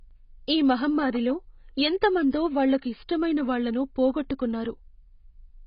ఈ మహమ్మారిలో ఎంత మందో వాళ్లకు ఇష్టమైన వాళ్ళను పోగొట్టుకున్నారు.